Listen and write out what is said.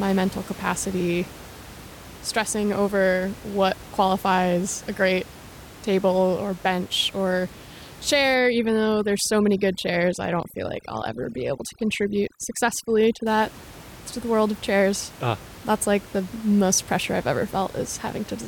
my mental capacity stressing over what qualifies a great table or bench or chair even though there's so many good chairs i don't feel like i'll ever be able to contribute successfully to that to the world of chairs uh, that's like the most pressure I've ever felt is having to